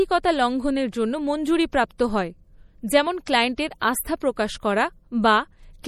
নৈতিকতা লঙ্ঘনের জন্য মঞ্জুরিপ্রাপ্ত হয়, যেমন ক্লায়েন্টের আস্থা প্রকাশ করা বা